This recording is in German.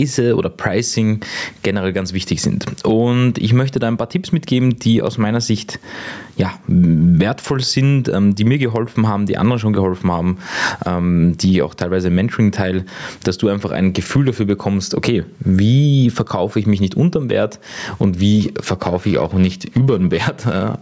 Preise oder Pricing generell ganz wichtig sind. Und ich möchte da ein paar Tipps mitgeben, die aus meiner Sicht ja, wertvoll sind, ähm, die mir geholfen haben, die anderen schon geholfen haben, ähm, die auch teilweise Mentoring-Teil, dass du einfach ein Gefühl dafür bekommst, okay, wie verkaufe ich mich nicht unterm Wert und wie verkaufe ich auch nicht über den Wert äh,